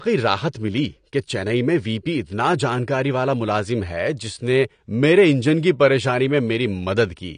واقعی راحت ملی کہ چنئی میں وی پی اتنا جانکاری والا ملازم ہے جس نے میرے انجن کی پریشانی میں میری مدد کی۔